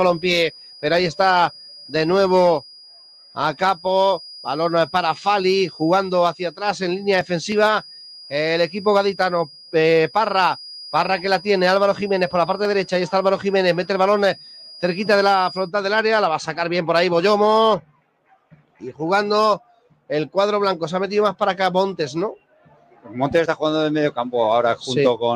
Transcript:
pie. pero ahí está de nuevo a Capo, balón para Fali, jugando hacia atrás en línea defensiva, el equipo gaditano, eh, Parra, Parra que la tiene, Álvaro Jiménez por la parte derecha, ahí está Álvaro Jiménez, mete el balón cerquita de la frontal del área, la va a sacar bien por ahí Boyomo, y jugando el cuadro blanco. Se ha metido más para acá Montes, ¿no? Pues Montes está jugando de medio campo ahora junto